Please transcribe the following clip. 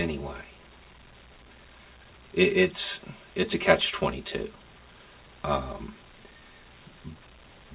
anyway. it's it's a catch twenty two. Um,